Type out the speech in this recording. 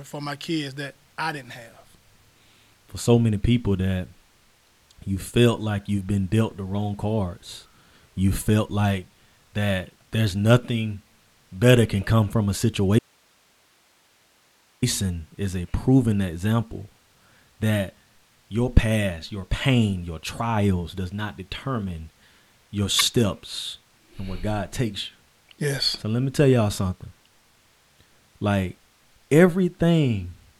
for my kids that I didn't have. For so many people that you felt like you've been dealt the wrong cards. You felt like that there's nothing better can come from a situation Mason is a proven example that your past, your pain, your trials does not determine your steps and where God takes you. Yes. So let me tell y'all something. Like everything